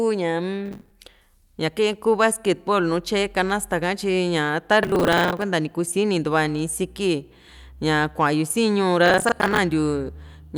kuu ñaa-m ñakae ku basquetlbol nu tyae kanasta ka tyi ñaa ta luura kuenta ni kusini ntuuva ni kusiski ña kua´yu sii´n ñuu ra sakanantiu